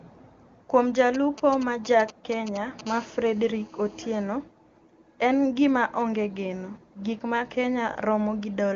Kuom jalupo ma ja Kenya ma Frederike Otieno, en gima onge geno. Gik ma Kenya romo gi dola